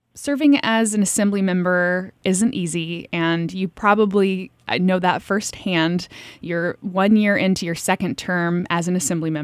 serving as an assembly member isn't easy, and you probably know that firsthand. You're one year into your second term as an assembly